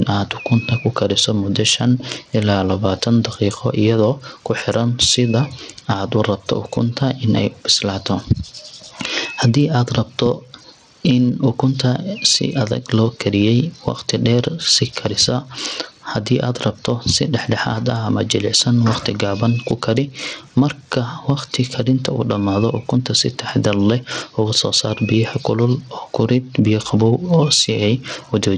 aad ukunta ku kariso muddo shan ilaa toban daqiiqo iyadoo ku xiran sida aad u rabto ukunta in ay u bislaato. Haddii aad rabto ukunta si adag loo kariyay, waqti dheer sii karisaa, haddii aad rabto si dhexdhexaad ah ama jilicsan, waqti gaaban ku kari. Marka waqtiga karinta uu dhamaado, ukunta si taxaddar leh uga soo saar biyaha kulul oo ku ridi biyo qabow si ay u